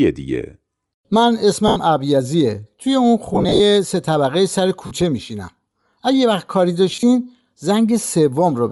دیگه من اسمم ابیزیه توی اون خونه سه طبقه سر کوچه میشینم اگه یه وقت کاری داشتین زنگ سوم رو